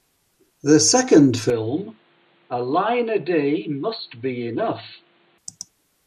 The second film - A Line A Day Must Be Enough!